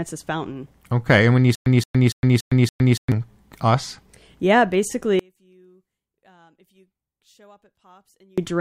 Francis Fountain. Okay. And when you us? Yeah, basically, if you um, if you show up at Pops and you drink